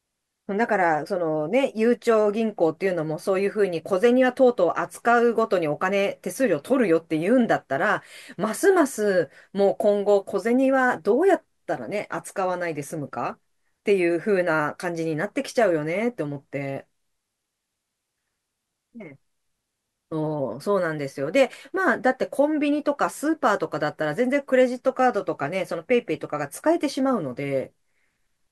だから、そのね、ゆうちょ銀行っていうのもそういうふうに小銭はとうとう扱うごとにお金、手数料取るよって言うんだったら、ますますもう今後小銭はどうやったらね、扱わないで済むかっていうふうな感じになってきちゃうよねって思って。ねそうそうなんですよ。で、まあ、だってコンビニとかスーパーとかだったら全然クレジットカードとかね、そのペイペイとかが使えてしまうので、